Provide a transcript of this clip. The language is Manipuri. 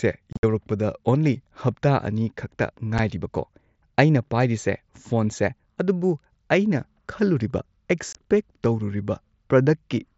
ꯌꯧꯔꯛꯄꯗ ꯑꯣꯡꯂꯤ ꯍꯞꯇꯥ ꯑꯅꯤ ꯈꯛꯇ ꯉꯥꯏꯔꯤꯕꯀꯣ ꯑꯩꯅ ꯄꯥꯏꯔꯤꯁꯦ ꯐꯣꯟꯁꯦ ꯑꯗꯨꯕꯨ ꯑꯩꯅ ꯈꯜꯂꯨꯔꯤꯕ ꯑꯦꯛꯁꯄꯦꯛ ꯇꯧꯔꯨꯔꯤꯕ ꯄ꯭ꯔꯗꯛꯀꯤ